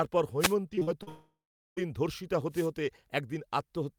তারপর হৈমন্তী হয়তো ধর্ষিতা হতে হতে একদিন আত্মহত্যা